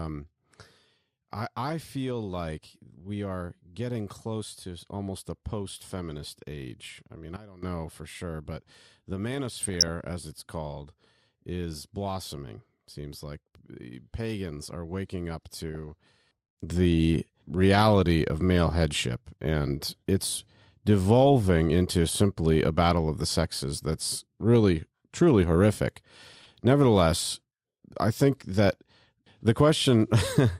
um, I, I feel like we are getting close to almost a post feminist age. I mean, I don't know for sure, but the manosphere, as it's called, is blossoming. Seems like pagans are waking up to the reality of male headship. And it's devolving into simply a battle of the sexes that's really, truly horrific. Nevertheless, I think that the question